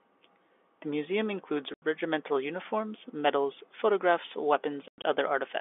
The museum includes regimental uniforms, medals, photographs, weapons and other